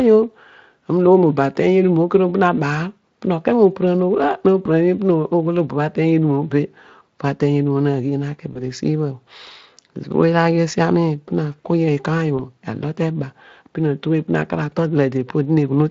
oh aami uloghomio mobo ateeny edum bho okany obho na baar po noke mopuraaan ogh opuruan nini pomiin obo ateeny edum obho be obo ateeny edum bho na ghiil naki kedio esibha bho amem ana umiion okaany ana na gu aseghe a logh teeba onuma podi ne eghunutu